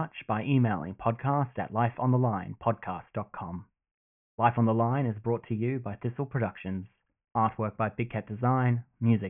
touch by emailing podcast at lifeonthelinepodcast.com. Life on the Line is brought to you by Thistle Productions, artwork by Big Cat Design, music